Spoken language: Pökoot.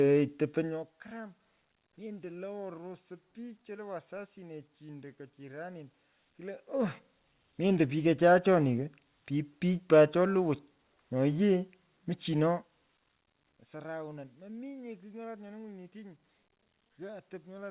topo nyo karam. mendo lo rosoy pich cholee wasasinechi ando ko chiranin. kulo oo. Mendo pikochan choni. pipich pat cho lowoch. nyo lata nyoni ny’onyitenyi. ghaa otop nyo. lata